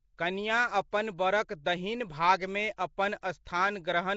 कनिआँ अपन बरक दहिन भागमे अपन स्थान ग्रहण